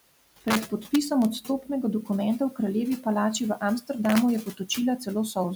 Pred podpisom odstopnega dokumenta v kraljevi palači v Amsterdamu je potočila celo solzo.